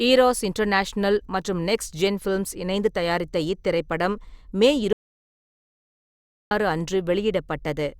Eros International மற்றும் Next Gen Films இணைந்து தயாரித்த இத்திரைப்படம் மே பதினாறு அன்று வெளியிடப்பட்டது.